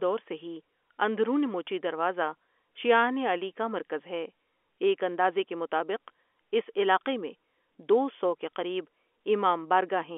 دور سے ہی اندرون موچی دروازہ شعیان علیۿ کا مرکز ہے ایک اندازے کے مطابق اس علاقے میں دو سو کے قریب امام بارگاہیں